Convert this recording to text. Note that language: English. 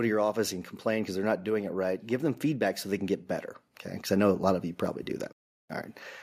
to your office and complain because they're not doing it right. Give them feedback so they can get better. Okay. Because I know a lot of you probably do that. All right